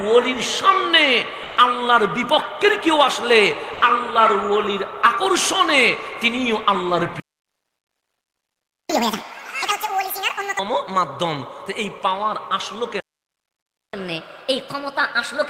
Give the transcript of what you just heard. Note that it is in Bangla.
ওলির সামনে আল্লাহর বিপক্ষের কেউ আসলে আল্লাহর ওলির আকর্ষণে তিনিও আল্লাহর প্রিয় হয়ে যায় এটা হচ্ছে ওলি সিনার অন্যতম মাধ্যম তো এই পাওয়ার আসলো কেমনে এই ক্ষমতা আসলো কেমনে